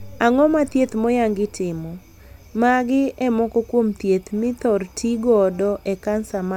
Ango ma thieth moyangi timo. Magi e moko kuom thieth mithor tii godo e kansa